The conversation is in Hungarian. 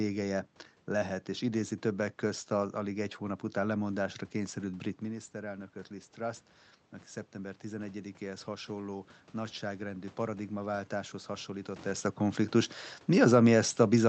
tégeje lehet, és idézi többek közt az alig egy hónap után lemondásra kényszerült brit miniszterelnököt Liz Truss, aki szeptember 11-éhez hasonló nagyságrendű paradigmaváltáshoz hasonlította ezt a konfliktust. Mi az, ami ezt a